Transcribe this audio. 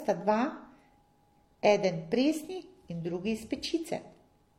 sta dva, eden presni in drugi iz pečice.